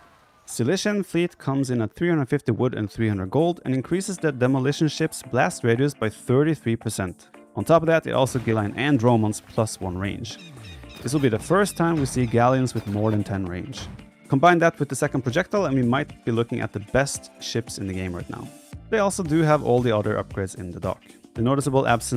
Cilician fleet comes in at 350 wood and 300 gold and increases the demolition ship's blast radius by 33%. On top of that, it also gives galleon and dromons plus 1 range. This will be the first time we see galleons with more than 10 range. Combine that with the second projectile and we might be looking at the best ships in the game right now. They also do have all the other upgrades in the dock. The noticeable absence